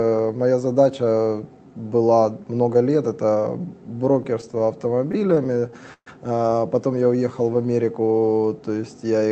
моя задача была много лет, это брокерство автомобилями. А, потом я уехал в Америку, то есть я